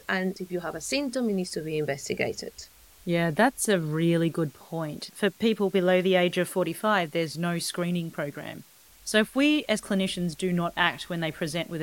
And if you have a symptom, it needs to be investigated. Yeah, that's a really good point. For people below the age of 45, there's no screening program. So if we as clinicians do not act when they present with a